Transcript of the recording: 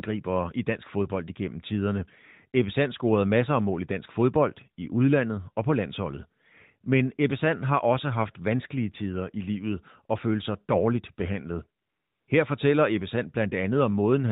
angribere i dansk fodbold igennem tiderne. Ebbe Sand scorede masser af mål i dansk fodbold, i udlandet og på landsholdet. Men Ebbe Sand har også haft vanskelige tider i livet og følt sig dårligt behandlet. Her fortæller Ebbe Sand blandt andet om måden, han